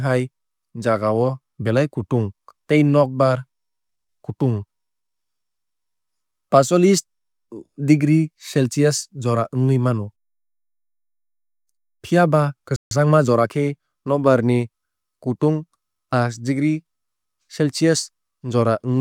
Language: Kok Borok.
hai jagao belai kutung tei nokbar kutung pacholiish degree celcius jora wngwui mano. Phiaba kwchangma jora khe nokbar ni kutung pash degree celcius jora wngwui